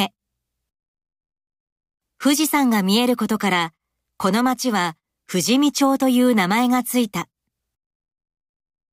目富士山が見えることからこの町は富士見町という名前がついた